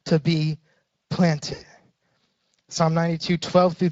to be planted. Psalm 92, 12 through